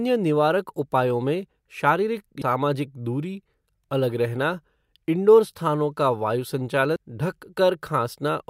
निवारक उपायों में शारीरिक सामाजिक दूरी, अलग रहना, इनडोर स्थानों का वायु संचालन, ढककर खाँसना